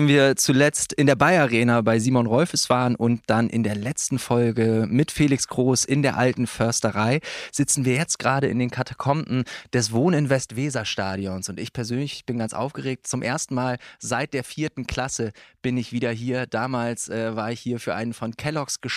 wir zuletzt in der Bayer Arena bei Simon Rolfes waren und dann in der letzten Folge mit Felix Groß in der alten Försterei, sitzen wir jetzt gerade in den Katakomben des Wohninvest Weser Stadions und ich persönlich bin ganz aufgeregt. Zum ersten Mal seit der vierten Klasse bin ich wieder hier. Damals äh, war ich hier für einen von Kellogg's